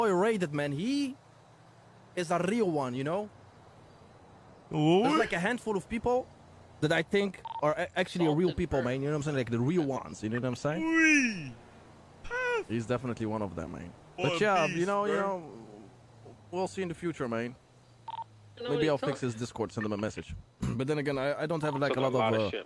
raided, man. He is a real one, you know? Ooh. There's like a handful of people that I think are actually real people, man. You know what I'm saying? Like the real ones. You know what I'm saying? He's definitely one of them, man. What but yeah, beast, you know, bro. you know, we'll see in the future, man. Maybe I'll fix his Discord, send him a message. but then again, I, I don't have like a lot, a lot of, uh, shit,